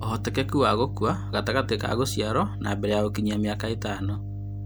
Ũhotekeku wa gũkua gatagatĩ ka gũciarwo na mbere ya gũkinyia mĩaka ĩtano